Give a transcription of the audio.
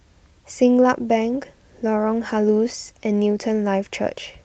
Siglap Bank Lorong Halus and Newton Life Church